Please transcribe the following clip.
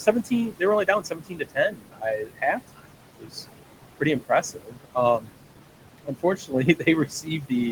17. They were only down 17 to 10 by halftime, which was pretty impressive. Um, unfortunately, they received the